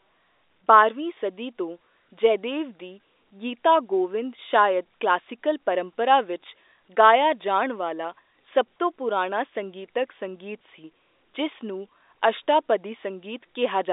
ਬਾਰਵੀਂ ਸਦੀ ਤੋਂ ਜੈਦੇਵ ਦੀ ਗੀਤਾ ਗੋਵਿੰਦ ਸ਼ਾਇਦ ਕਲਾਸੀਕਲ ਪਰੰਪਰਾ ਵਿੱਚ ਗਾਇਆ ਜਾਣ ਵਾਲਾ ਸਭ ਤੋਂ ਪੁਰਾਣਾ ਸੰਗੀਤਕ ਸੰਗੀਤ ਸੀ ਜਿਸ ਨੂੰ ਅਸ਼ਟਾਪਦੀ ਸੰਗੀਤ ਕਿਹਾ